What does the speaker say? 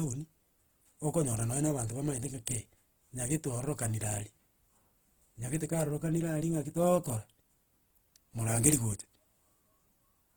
etaoni. okonyora nonye abanto bamanyete mbuna kei. nyarembe ororokanire aria nyangete karorokanire ari. ngaki togokora. Moragerie gocha.